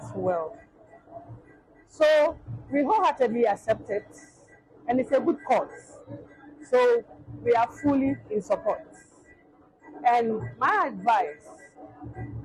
well. So we wholeheartedly accept it, and it's a good cause. So we are fully in support. And my advice